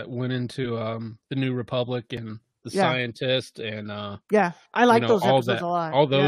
went into um the New Republic and the yeah. scientist and uh yeah i like you know, those all episodes that, a lot all those